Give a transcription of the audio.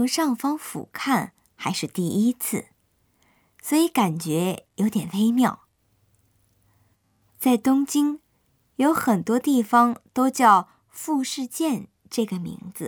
上方俯瞰还是第一次，所以感觉有点微妙。在东京，有很多地方都叫“富士见”这个名字。